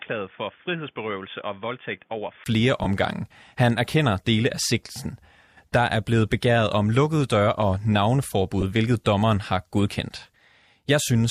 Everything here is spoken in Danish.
anklaget for frihedsberøvelse og voldtægt over flere omgange. Han erkender dele af sigtelsen. Der er blevet begæret om lukkede døre og navneforbud, hvilket dommeren har godkendt. Jeg synes,